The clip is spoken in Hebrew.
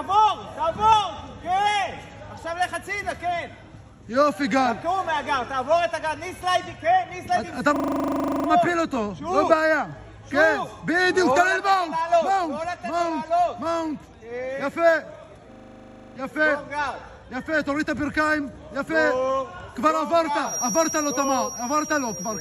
תעבור, תעבור, כן. עכשיו לך הצידה, כן. יופי, גל. תקום מהגר, תעבור את הגל, ניסליידי, כן, ניסליידי, אתה מפיל אותו, לא בעיה. כן, בדיוק, תעלה למאונט, מאונט, מאונט, מאונט. כן. יפה, יפה. יפה, תוריד את הברכיים, יפה. לא. כבר לא, עברת, לא. עברת לו תמר, עברת לו כבר, כן. תוריד את הרגל הזאת,